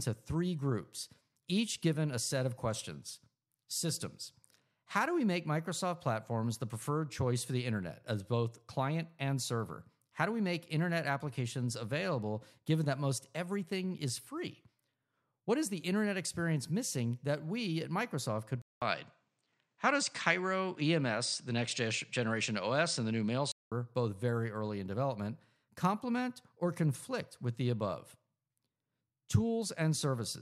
into three groups, each given a set of questions. Systems. How do we make Microsoft platforms the preferred choice for the internet as both client and server? How do we make internet applications available given that most everything is free? What is the internet experience missing that we at Microsoft could provide? How does Cairo EMS, the next generation OS, and the new mail server, both very early in development, complement or conflict with the above. Tools and services.